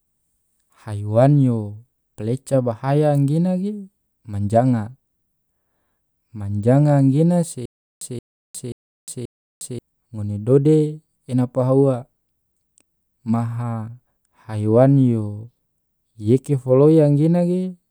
haiwan yo paleca bahaya gena ge manjanga, manjanga angena se ngone dode ena paha ua, maha haiwan yo yake foloi anggena ge